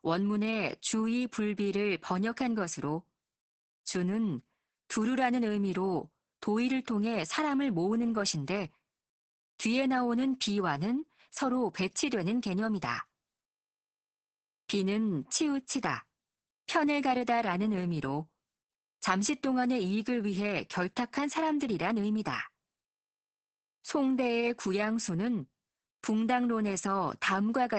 원문의 주의 불비를 번역한 것으로 주는 두루라는 의미로 도의를 통해 사람을 모으는 것인데 뒤에 나오는 비와는 서로 배치되는 개념이다. 비는 치우치다, 편을 가르다라는 의미로 잠시 동안의 이익을 위해 결탁한 사람들이란 의미다. 송대의 구양수는 붕당론에서 다음과